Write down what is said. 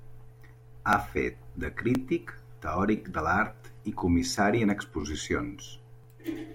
Ha fet de crític, teòric de l'art i comissari en exposicions.